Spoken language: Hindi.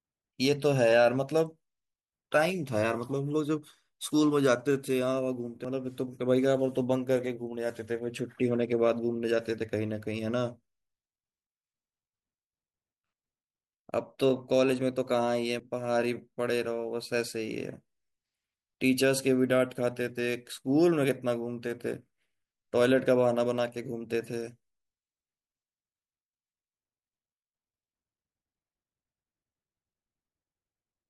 ये तो है यार मतलब टाइम था यार मतलब हम लोग जब स्कूल में जाते थे यहाँ वहाँ घूमते मतलब एक तो भाई का हम तो बंक करके घूमने जाते थे फिर छुट्टी होने के बाद घूमने जाते थे कहीं ना कहीं है ना अब तो कॉलेज में तो कहाँ ही है बाहर ही पड़े रहो बस ऐसे ही है टीचर्स के भी डांट खाते थे स्कूल में कितना घूमते थे टॉयलेट का बहाना बना के घूमते थे